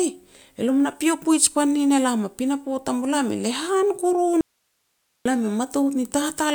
e lom na pio poij pan nin e lam, pinapo tamulam e lehan kuru lam e matout ni tatal